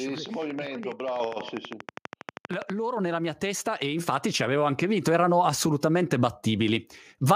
Sì, movimento, quindi... bravo, sì, sì loro nella mia testa, e infatti ci avevo anche vinto, erano assolutamente battibili.